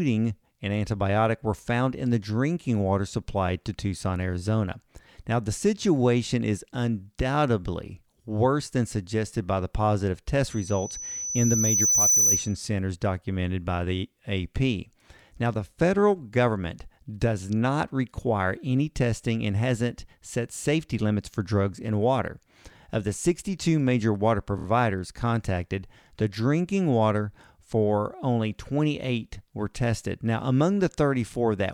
an antibiotic, were found in the drinking water supplied to Tucson, Arizona. Now, the situation is undoubtedly worse than suggested by the positive test results in the major population centers documented by the AP. Now, the federal government does not require any testing and hasn't set safety limits for drugs in water. Of the 62 major water providers contacted, the drinking water for only 28 were tested. Now, among the 34 that